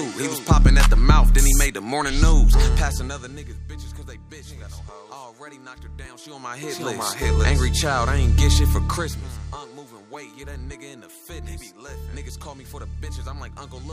He was popping at the mouth, then he made the morning news. Passing other niggas bitches cause they bitch. Already knocked her down, she on my hit list. Angry child, I ain't get shit for Christmas. Mm. Unc moving weight, yeah, that nigga in the fitness. Niggas call me for the bitches, I'm like Uncle Lou.